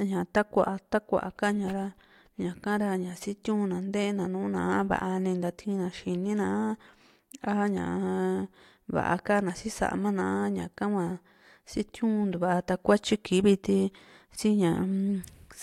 ña takua takua ka´ña ra ña´ka ra ña sitiu na ntee na nuu na a va´a ni ntatii na xini na a ñaa va´a ka na si sama na a ña ka hua situntu va takuatyi kii viti sii ñaa-m